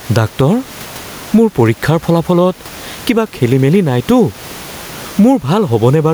Doctor, মোৰ পৰীক্ষাৰ ফলাফলত কিবা খেলিমেলি নাইতো? মোৰ ভাল হ'বনে